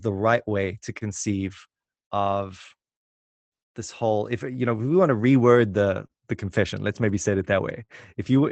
the right way to conceive of this whole? If you know, if we want to reword the the confession, let's maybe set it that way. If you